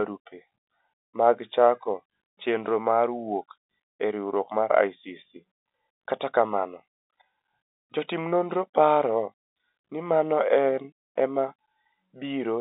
barupe mag chako chenro mar wuok e riwruok mar ICC, kata kamano, jotim nonro paro ni mano ema biro